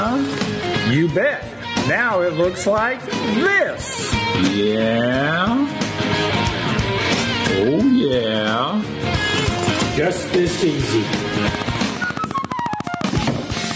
You bet. Now it looks like this. Yeah. Oh, yeah. Just this easy.